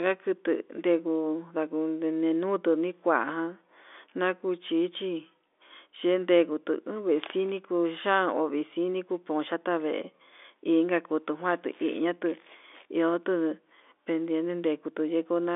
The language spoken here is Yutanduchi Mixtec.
ngutu ndeguu ndene nutuu nikua, nakuu chichi chende kutuu nanguexiniko uya'a uvexini kuko'o uu yata vee inka kutu kuatu iña'a iho tuu pendiente ndekutu yekona